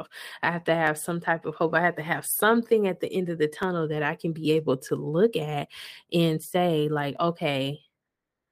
I have to have some type of hope. I have to have something at the end of the tunnel that I can be able to look at and say like, okay,